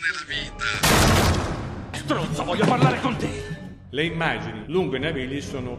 nella vita! Stronzo, voglio parlare con te! Le immagini lungo i navigli sono